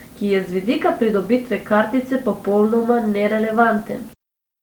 ki je z vidika pridobitve kartice popolnoma nerelevanten.